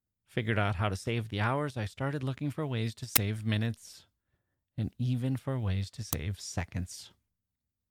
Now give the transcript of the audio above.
Figured out how to save the hours, I started looking for ways to save minutes and even for ways to save seconds.